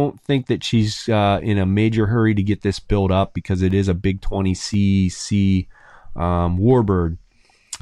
don't think that she's uh, in a major hurry to get this built up because it is a big 20cc um, Warbird.